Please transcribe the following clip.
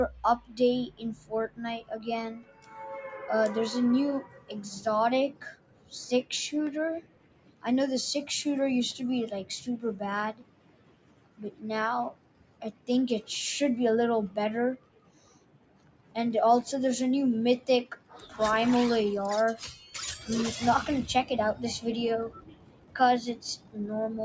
update in Fortnite again. Uh, there's a new exotic six shooter. I know the six shooter used to be like super bad, but now I think it should be a little better. And also, there's a new mythic primal AR. I'm not gonna check it out this video because it's normal